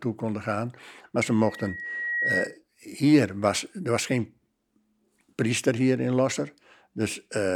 konden gaan. Maar ze mochten. Eh, hier was, er was geen priester hier in Losser. Dus, eh,